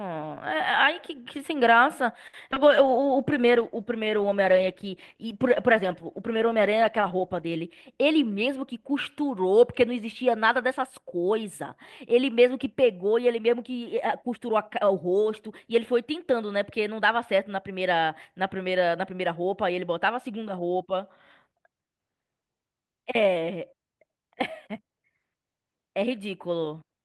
hum. É, Ai, que, que sem graça. Eu, go- eu- o, o primeiro, o primeiro Homem-Aranha aqui, e por, por exemplo, o primeiro Homem-Aranha, é aquela roupa dele, ele mesmo que costurou, porque não existia nada dessas coisas. Ele mesmo que pegou e ele mesmo que eh, costurou a ca- o rosto, e ele foi tentando, né? Porque não dava certo na primeira, na primeira, na primeira roupa, e ele botava a segunda roupa. É, é ridículo.